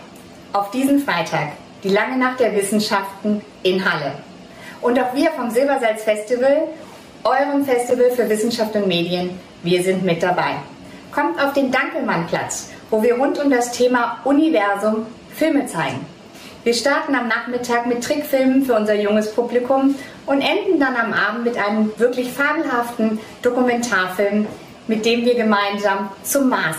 auf diesen Freitag, die lange Nacht der Wissenschaften in Halle. Und auch wir vom Silbersalz Festival, eurem Festival für Wissenschaft und Medien, wir sind mit dabei. Kommt auf den Dankelmannplatz, wo wir rund um das Thema Universum Filme zeigen. Wir starten am Nachmittag mit Trickfilmen für unser junges Publikum und enden dann am Abend mit einem wirklich fabelhaften Dokumentarfilm, mit dem wir gemeinsam zum Mars